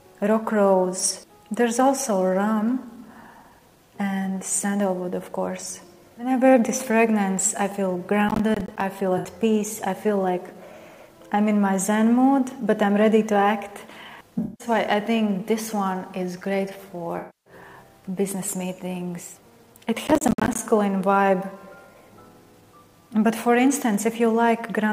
rock rose, there's also rum and sandalwood, of course. When I wear this fragrance, I feel grounded, I feel at peace, I feel like I'm in my Zen mood, but I'm ready to act. That's why I think this one is great for business meetings. It has a masculine vibe. But for instance, if you like Grand